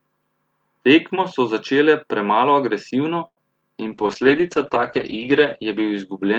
Tekmo so začele premalo agresivno in posledica take igre je bil izgubljen